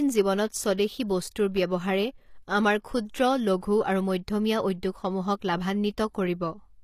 জীৱনত স্বদেশী বস্তুৰ ব্যৱহাৰে আমাৰ ক্ষূদ্ৰ, লঘূ আৰু মধ্যমীয়া উদ্যোগসমূহক লাভান্বিত কৰিব।